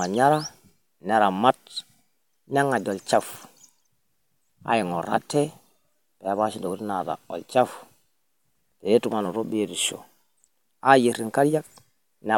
olmanyara neramat nengadie olchafu, aing'orr ate nepaash intokiting' naata olchafu petuum anoto biotisho, ayieer inkariak